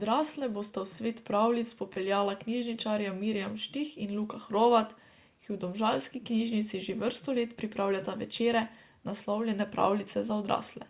Odrasle bosta v svet pravljic popeljala knjižničarja Mirjam Štih in Luka Hrovat, ki v domžalski knjižnici že vrsto let pripravljata večere, naslovljene Pravljice za odrasle.